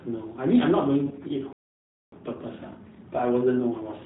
no I mean I'm not doing it on purpose ah but I wasn't know I was